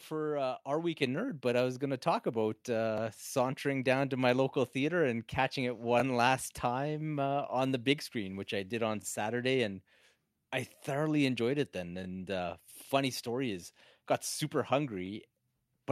for uh, our weekend nerd, but I was going to talk about uh, sauntering down to my local theater and catching it one last time uh, on the big screen, which I did on Saturday, and I thoroughly enjoyed it then. And uh, funny story is, got super hungry but